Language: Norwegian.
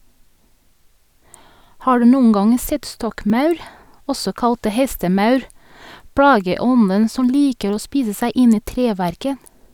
Har du noen gang sett stokkmaur , også kalt hestemaur, plageånden som liker å spise seg inn i treverket?